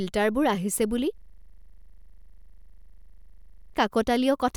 ফিল্টাৰবোৰ আহিছে বুলি কাকতালীয়